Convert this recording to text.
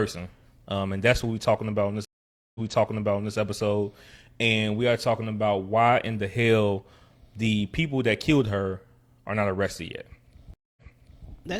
person, um, and that's what we're talking about in this episode, and we are talking about why in the hell the people that killed her are not arrested yet. Let's